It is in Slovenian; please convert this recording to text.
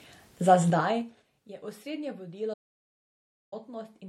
Za zdaj je osrednje vodilo enotnost